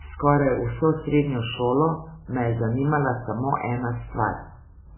skoraj vso srednjo šolo, me je zanimala samo ena stvar.